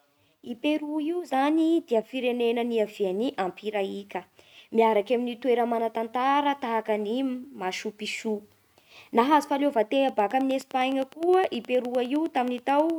I Peroa io zany dia firenena nihavian'ny ampira Inca miaraky amin'ny toe manan-tantara tahaka ny m- Machu Picchu. Nahazo fahaleovan-tena baka amin'i Espagne koa i Peroa io tamin'ny tao